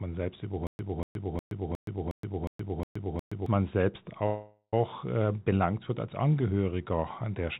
man selbst über man selbst auch äh, belangt wird als Angehöriger an der